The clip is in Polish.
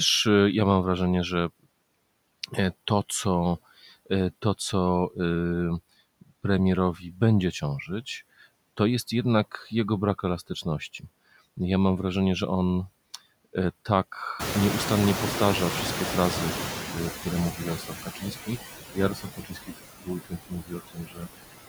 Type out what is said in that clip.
też e, ja mam wrażenie, że E, to, co, e, to, co e, premierowi będzie ciążyć, to jest jednak jego brak elastyczności. Ja mam wrażenie, że on E, tak nieustannie powtarza wszystkie frazy, e, które mówi Jarosław Kaczyński. Jarosław Kaczyński w weekend mówi o tym, że,